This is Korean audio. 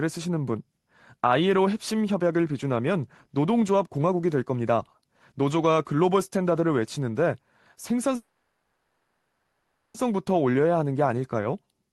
쓰시는 분. ILO 핵심 협약을 비준하면 노동조합 공화국이 될 겁니다. 노조가 글로벌 스탠다드를 외치는데 생산성부터 올려야 하는 게 아닐까요?